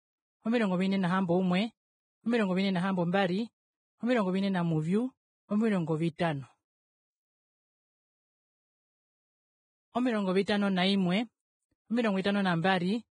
omirongo vine na hamboumwe, omirongo vine na hambombari, omirongo vine na hambondatu, omirongo vine na muvyu, omirongo vitano, omirongo vitano na imwe, omirongo vitano na mbari,